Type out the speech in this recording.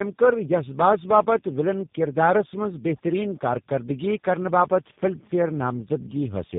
أمھ کٔر یس باس باپتھ وِلَن کِردارَس منٛز بہتٔریٖن کارکردٕگی کرنہٕ باپتھ فلم فیئر نامزدگی حٲصِل۔